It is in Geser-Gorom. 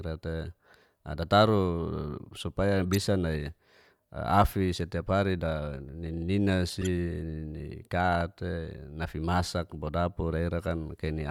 ira te, nadataru supaya bisa nai'e afi setiap hari da nini ninasi nikat'te nafimasak bodapura ira kan kene